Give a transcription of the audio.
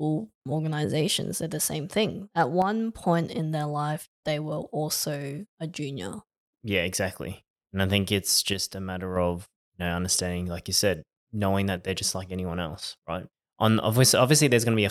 organizations. They're the same thing. At one point in their life, they were also a junior. Yeah, exactly. And I think it's just a matter of, you know, understanding, like you said, knowing that they're just like anyone else, right? On obviously, obviously, there's going to be a